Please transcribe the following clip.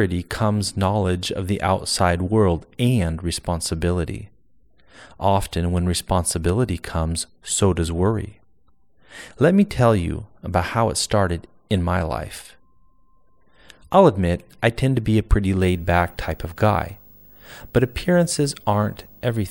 comes knowledge of the outside world and responsibility. Often, when responsibility comes, so does worry. Let me tell you about how it started in my life. I'll admit, I tend to be a pretty laid back type of guy, but appearances aren't everything.